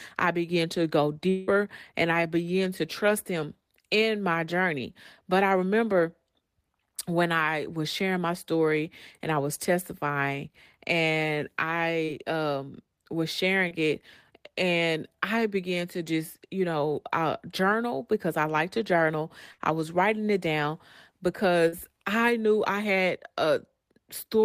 I began to go deeper and I began to trust him in my journey. But I remember when I was sharing my story and I was testifying and I um, was sharing it and I began to just, you know, uh, journal because I like to journal. I was writing it down because I knew I had a story